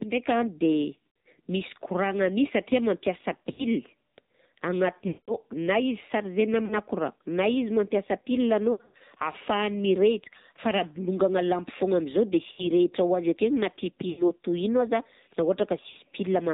ndraika dia misy koragna mi satria mampiasa pile agnatiny akao, na izy chargena aminà courant na izy mampiasa pile anao a ahafahany mirehitra, fa raha bolongagna lampy foagna am'zao dia hirehitra ho azy akeo igny na pihipihinao toy ino aza laha ohatra ka sisy pile